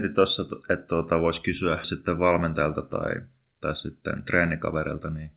tuossa, että tuota, voisi kysyä, sitten valmentajalta tai, tai sitten treenikaverilta, niin